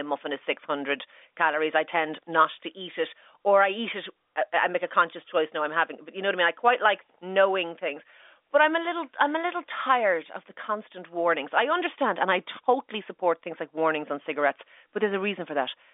a muffin is 600 calories, I tend not to eat it, or I eat it. I make a conscious choice. No, I'm having, but you know what I mean. I quite like knowing things. But I'm a little I'm a little tired of the constant warnings. I understand and I totally support things like warnings on cigarettes, but there's a reason for that.